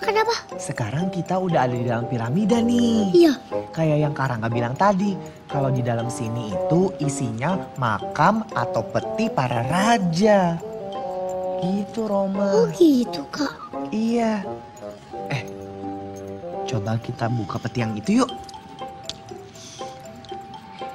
kita udah ada di dalam piramida nih. Iya. Kayak yang Karangga bilang tadi, kalau di dalam sini itu isinya makam atau peti para raja. Gitu, Roma. Oh gitu, Kak? Iya. Eh, coba kita buka peti yang itu yuk.